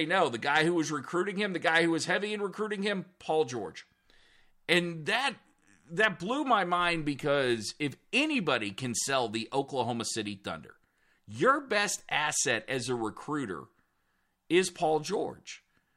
no. The guy who was recruiting him, the guy who was heavy in recruiting him, Paul George. And that that blew my mind because if anybody can sell the Oklahoma City Thunder, your best asset as a recruiter is Paul George.